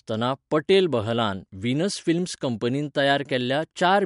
आसतना पटेल बहलान Venus films कंपनीन तयार केल्ल्या चार